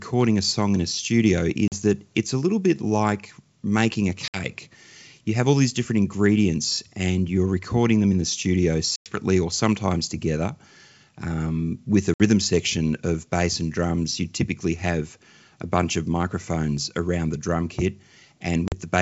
recording a song in a studio is that it's a little bit like making a cake. You have all these different ingredients and you're recording them in the studio separately or sometimes together um, with a rhythm section of bass and drums, you typically have a bunch of microphones around the drum kit. And with the bass